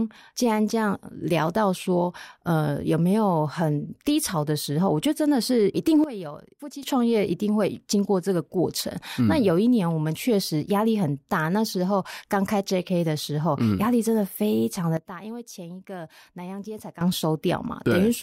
既然这样聊到说，呃，有没有很低潮的时候？我觉得真的是一定会有夫妻创业，一定会经过这个过程。那有一年我们确实压力很大，那时候刚开 J.K. 的时候，压力真的非常的大，因为前一个南洋街才刚收掉嘛，等于